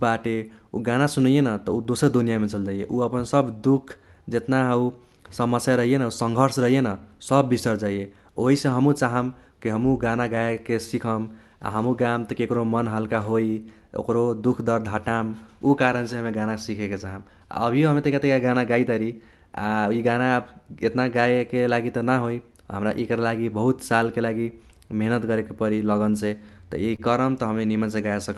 बाटे उ गाना सुनैये न त उ दोसार दुनियामे चल जाइये उ अपन सब दुख जेतना हौ समस्या रहैये न संघर्ष रहैये न सब बिसर जाइये ओहिसे हमहू चाहम किहमहू गाना गाएके सिखम आ हमहू गाम त केकरो मन हल्का होइ। ओकरो दुख दर्द हटाम उ कारणसे हमे गाना सिखेके चाहम । आ अभियो हमे अभी तैका तैका गाना गाईतारी आ इ गाना आब एतना गाएके लागि त न होइ। हमरा इके लागि बहुत सालके लागि मिहीनेत करेके परि लगनसे त इ करम त हम निमनसे गाए